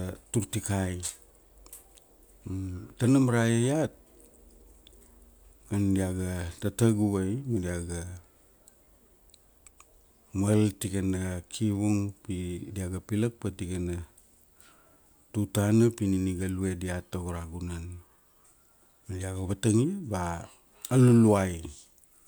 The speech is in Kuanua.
turtikai. Tanam ra e iat, kan diaga, tata guai, pi diaga, mal tikana kivung pi diaga pilak pa tikana, tutana pi nina iga lue diat tago ra gunan. Ma iau vatang ia ba, a Luluai.